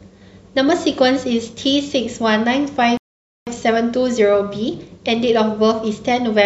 number sequence is T six one nine five seven two zero B and date of birth is ten